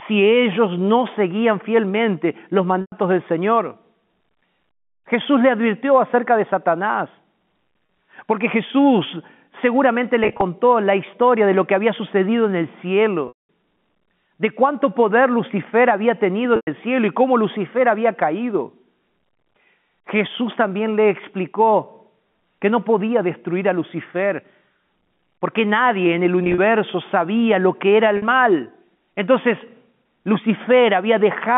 si ellos no seguían fielmente los mandatos del Señor. Jesús le advirtió acerca de Satanás, porque Jesús seguramente le contó la historia de lo que había sucedido en el cielo de cuánto poder Lucifer había tenido el cielo y cómo Lucifer había caído. Jesús también le explicó que no podía destruir a Lucifer porque nadie en el universo sabía lo que era el mal. Entonces, Lucifer había